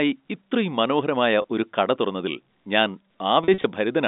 ഇത്രയും മനോഹരമായ ഒരു കട തുറന്നതിൽ ഞാൻ ആവേശഭരിതനാണ്.